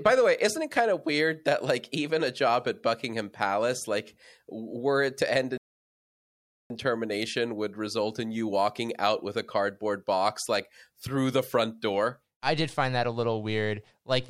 by the way, isn't it kind of weird that like even a job at Buckingham Palace, like were it to end in termination, would result in you walking out with a cardboard box like through the front door? I did find that a little weird. Like